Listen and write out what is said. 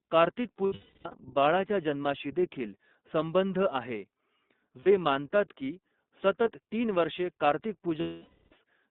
कार्तिकपूजेचा बाळाच्या जन्माशी देखील संंबंध आहे, जे मानतात की, सतत तीन वर्षे कार्तिकपूजा